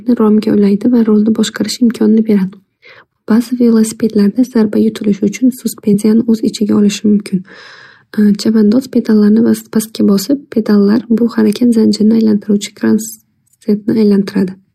romga ulaydi va g'ildirakni boshqarish imkonini beradi. Bu bazi velosipedlarda zarba yutulishi uchun suspenziyani o'z ichiga olishi mumkin. Chavandoz pedallarni pastga bosib, pedallar bu harakat zanjirni aylantiruvchi kransepni aylantiradi.